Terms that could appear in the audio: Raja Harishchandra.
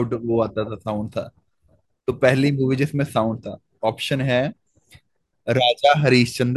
वो आता था साउंड था तो पहली मूवी जिसमें साउंड था ऑप्शन है राजा हरिश्चंद्र